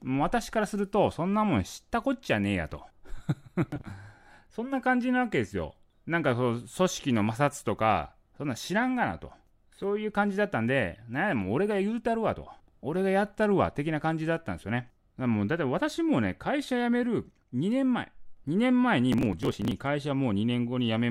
私からすると、そんなもん知ったこっちゃねえやと。そんな感じなわけですよ。なんかその組織の摩擦とか、そんな知らんがなと。そういう感じだったんで、なんや、もう俺が言うたるわと。俺がやったるわ、的な感じだったんですよね。だもうだって私もね、会社辞める2年前、2年前にもう上司に会社もう2年後に辞め